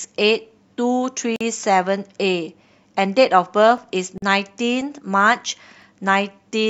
eight two three seven A and date of birth is nineteenth March nineteen